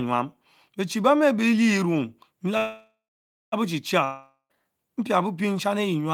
enyan bechnie ebanne lbeh elie enne miabron tchitchi akabo Pie euyan,